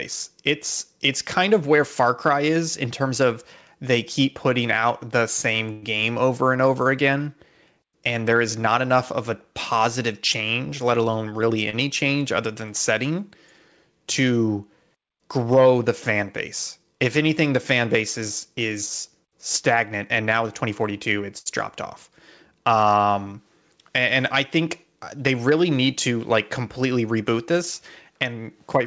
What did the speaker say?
place. It's it's kind of where Far Cry is in terms of they keep putting out the same game over and over again and there is not enough of a positive change, let alone really any change other than setting to grow the fan base. If anything the fan base is is stagnant and now with 2042 it's dropped off. Um and, and I think they really need to like completely reboot this and quite